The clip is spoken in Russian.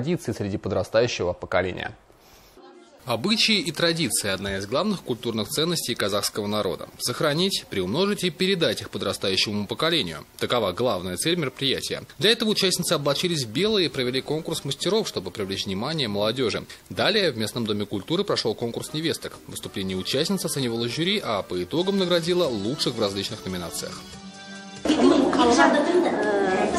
традиций среди подрастающего поколения. Обычаи и традиции – одна из главных культурных ценностей казахского народа. Сохранить, приумножить и передать их подрастающему поколению. Такова главная цель мероприятия. Для этого участницы облачились в белые и провели конкурс мастеров, чтобы привлечь внимание молодежи. Далее в местном доме культуры прошел конкурс невесток. Выступление участниц оценивало жюри, а по итогам наградило лучших в различных номинациях. Ну,